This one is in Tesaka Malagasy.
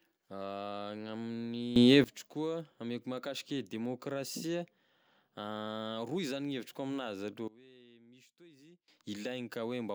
Gn'amigny evitriko koa ame k- mahakasiky e demôkrasia roy zagny gn'evitriko aminazy aloha hoe misy fotoa izy ilaigny ka mba